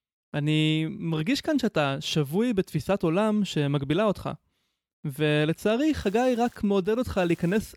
אני מרגיש כאן שאתה שבוי בתפיסת עולם שמגבילה אותך. ולצערי, חגי רק מעודד אותך להיכנס